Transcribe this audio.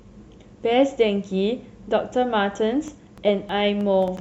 Best Denki Doctor Martens and Eye Mo